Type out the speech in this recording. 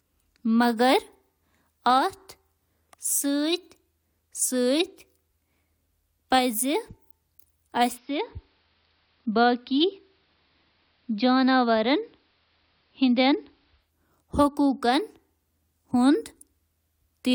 چُھ